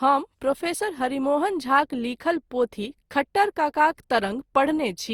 हम प्रोफेसर हरिमोहनझाक लिखल पोथी 'खट्टर् काकाक तरङ्ग' पढ़ने छी।